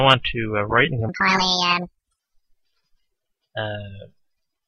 want to uh, write and compile a, um, uh,